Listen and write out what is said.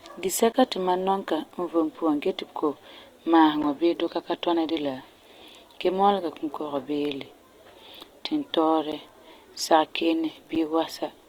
Disɛka ti mam nɔŋɛ ka n vom puan gee ti ku maahegɔ bii duka ka tɔna de la kemɔlega kinkɔgebeele, tintɔɔrɛ, sageke'ene bii wasa